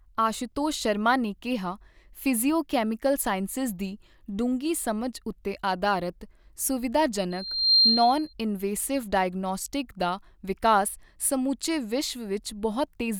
ਆਸ਼ੂਤੋਸ਼ ਸ਼ਰਮਾ ਨੇ ਕਿਹਾ, physiochemical sciences ਦੀ ਡੂੰਘੀ ਸਮਝ ਉੱਤੇ ਆਧਾਰਤ ਸੁਵਿਧਾਜਨਕ, ਨੌਨ ਇਨਵੇਸਿਵ ਡਾਇਓਗਨੌਸਟਿਕਸ ਦਾ ਵਿਕਾਸ ਸਮੁੱਚੇ ਵਿਸ਼ਵ ਵਿੱਚ ਬਹੁਤ ਤੇਜ਼ੀ